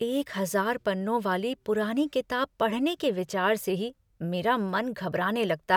एक हजार पन्नों वाली पुरानी किताब पढ़ने के विचार से ही मेरा मन घबराने लगता